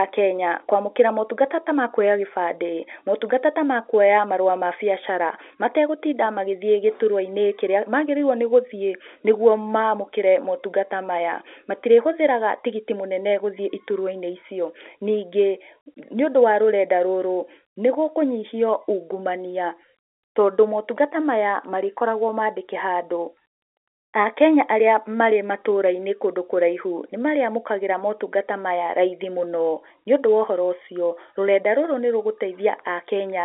kenya, kwamũkĩra motungata tamakũoya gĩbandĩ, motungata ta makũoya marũa mabiacara, mategũtinda magĩthiĩ gĩtũruaĩnĩ kĩrĩa magĩrĩirwo nĩ gũthiĩ nĩguo mamũkĩre motungata maya, matirĩhũthĩraga tigiti mũnene gũthiĩ itũrua-inĩ ĩcio, ningĩ, nĩ undũ wa rũrenda rũrũ nĩ gũkũnyihio ungũmania, tondũ motungata maya marĩkoragwo mandĩke handũ, a kenya arĩa marĩ matũra -inĩ kũndũ kuraihũ nĩmarĩamũkĩraga motungata maya raithi mũno nĩũndũ wa ũhoro ũcio, rũrenda rũrũ nĩ rũgũteithia a kenya